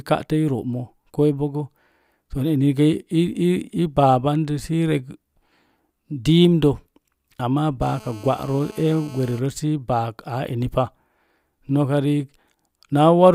ka'tə iro'omo ko i bogo i-i-i-i baa ban də diim do amma baaka gwa'roz ee gweri si baak aa eki pa na worup